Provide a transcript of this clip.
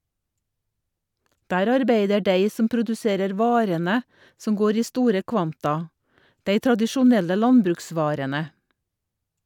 Der arbeider dei som produserer varene som går i store kvanta, dei tradisjonelle landbruksvarene.